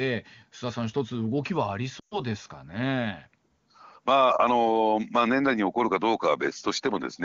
て、須田さん、一つ動きはありそうですかね。まああのまあ、年内に起こるかどうかは別としてもです